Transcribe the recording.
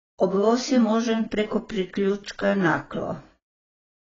Obvoz je možen preko priključka Naklo.